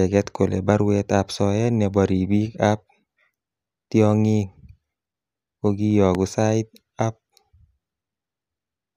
icheket kole baruet ab soet nebo ribik ab tyongik kokiyoku sait ab